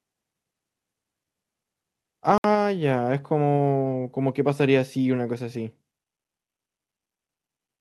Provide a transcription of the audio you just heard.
Ah, ya, es como, como qué pasaría así, una cosa así.